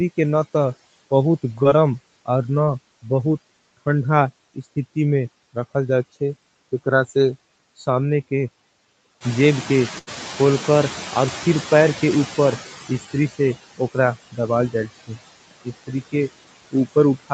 के नथ बहुत गरम और न बहुत ठंड़ा इस्तिति में। रखल जाएच्छे चक्रा से सामने के जेब के खोल कर और। फिर पैर के उपर इस्तिरी से उक्रा दबाल जाएच्छे इस्तिरी। के उपर